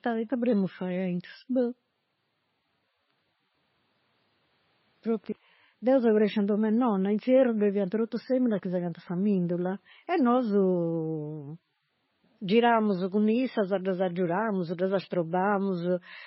ita ita podemus fai aintru, boh. Propriu, deu seu crescia in dom'e nonna, in s'ierru ddoi fiant totus is feminas chi segant sa mendula. E nosu giramus cun issas, ddas agiudamus, ddas strobamus.